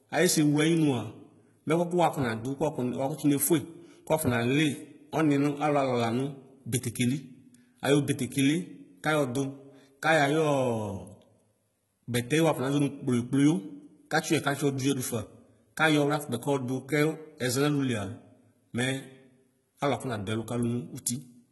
axɛsɛ wle anyinʋa mɛ ɛkʋ wakʋ nadʋ wakʋtʋ nefʋe kʋ wafɔ nali ɔni nʋ alʋ alɔ lanʋ betekeli ayʋ betekelie kayɔ dʋ kayɔ ayʋɔ bɛta wafɔna zɔnʋ kployo kployo katsi yɔɛ katsi yɔdʋ yadʋfa kayɔ ayafʋkpɛ kayɔ dʋ kew ɛza nalʋlia mɛ alʋ afɔna dʋ ɛlʋ kalʋ nʋti.